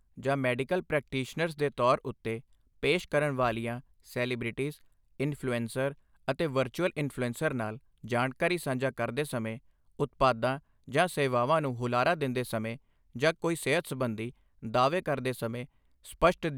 ਜਾਂ medical practitioners ਦੇ ਤੌਰ ਉੱਤੇ ਪੇਸ਼ ਕਰਨ ਵਾਲੀਆਂ ਸੈਲੀਬ੍ਰਿਟੀਜ਼, ਇਨਫ਼ਲੂਐਂਸਰ ਅਤੇ ਵਰਚੁਅਲ ਇਨਫ਼ਲੂਐਂਸਰ ਨਾਲ ਜਾਣਕਾਰੀ ਸਾਂਝਾ ਕਰਦੇ ਸਮੇਂ, ਉਦਪਾਦਾਂ ਜਾਂ ਸੇਵਾਵਾਂ ਨੂੰ ਹੁਲਾਰਾ ਦਿੰਦੇ ਸਮੇਂ ਜਾਂ ਕੋਈ ਸਿਹਤ ਸਬੰਧੀ ਦਾਅਵੇ ਕਰਦੇ ਸਮੇਂ ਸਪੱਸ਼ਟ